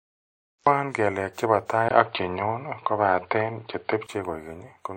tuwan kelek che po tai ak che ny'on kobaaten che tepche koekeny' ko